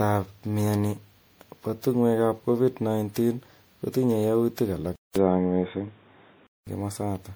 ab mnyeni bo tungwek ab covid kotinye yautik alak chechang mising eng kimosatak.